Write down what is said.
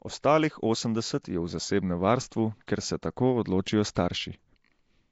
Ostalih osemdeset je v zasebnem varstvu, ker se tako odločijo starši.